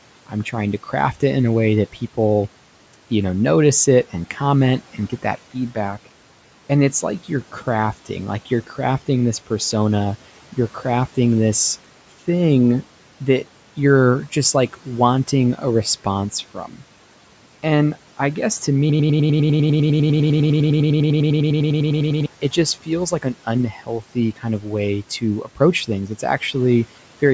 I'm trying to craft it in a way that people, you know, notice it and comment and get that feedback and it's like you're crafting like you're crafting this persona you're crafting this thing that you're just like wanting a response from and i guess to me it just feels like an unhealthy kind of way to approach things it's actually very